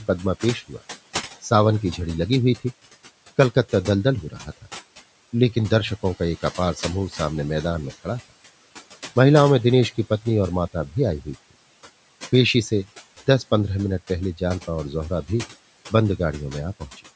मुकदमा पेश हुआ सावन की झड़ी लगी हुई थी कलकत्ता दलदल हो रहा था लेकिन दर्शकों का एक अपार समूह सामने मैदान में खड़ा था महिलाओं में दिनेश की पत्नी और माता भी आई हुई थी पेशी से दस पंद्रह मिनट पहले जालपा और जोहरा भी बंद गाड़ियों में आ पहुंची